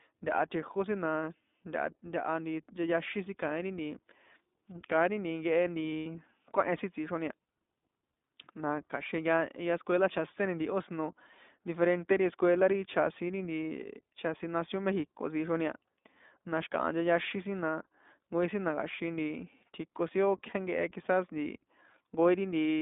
nata tjejó sin na ntaha ncheyaxín sin kaín ri nti nkehe kuéhen sin tsixroni a na kja̱xin jehya jehya escuela chjaséni ntiho sino diferente ri escuela ri chjasin ri chjasin ri nti chjasin nación mexico tsixroni a na xi̱kaha ncheyaxín sin na nkojin na kja̱xin tji̱ko sin ókje nkehe quizás nti nkojin ri